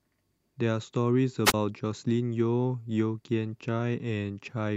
There Are stories about Joscelin Yeo Yeo Kian Chai and Chia